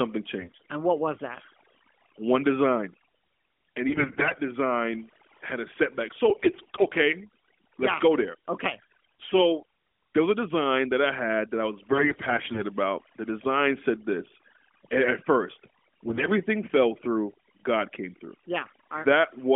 changed. And what was that? One design. And even that design had a setback. So it's okay. Let's yeah. go there. Okay. So there was a design that I had that I was very passionate about. The design said this at first when everything fell through, God came through. Yeah. That was,